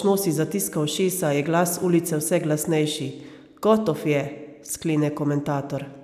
si zatiska ušesa, je glas ulice vse glasnejši: "Gotof je," sklene komentator.